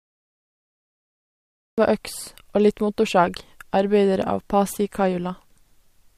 og øks... og litt motorsag», arbeider av Pasi Kajula.